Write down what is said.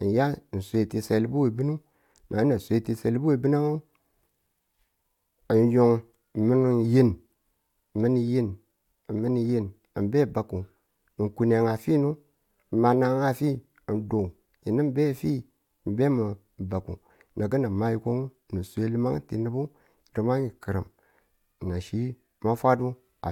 ng ya ng swetu selibu we bi̱nu nang na swetu selibu we bi̱ nung ng yun ng mi̱n ng yin ng mi̱n ng yin ng mi̱n ng yin ng be bakku ng kune a fino, mi̱ma nagang wefi ng do yinu ng be fi mi̱n ng be bakku na ga mam ma yikon ng na swe li̱mang ng ti nubu li̱mang ki̱ri̱m